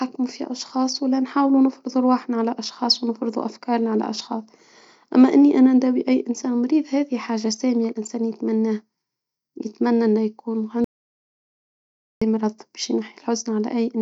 نتحكمو في اشخاص ولا نحاولو نفرضو رواحنا على اشخاص ونفرضو افكارنا على اشخاص. اما اني انا نداوي اي انسان مريض هادي حاجة ثانية انسان يتمناه. يتمنى انه يكون عنده اي مرض بشي يمحي الحزن على اي